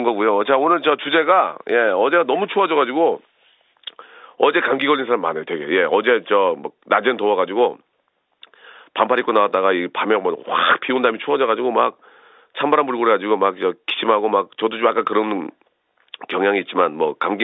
거고요. 자, 오늘 저 주제가 예, 어제가 너무 추워져 가지고 어제 감기 걸린 사람 많아요, 되게. 예, 어제 저 뭐 낮엔 더워 가지고 반팔 입고 나왔다가 이 밤에 한번 뭐 확비 온 다음에 추워져 가지고 막 찬바람 불고 그래 가지고 막 저 기침하고 막 저도 좀 약간 그런 경향이 있지만 뭐 감기는